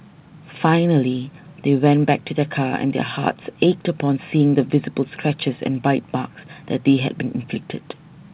finally they went back to their car and their hearts ached upon seeing the visible scratches and bite marks that they had been inflicted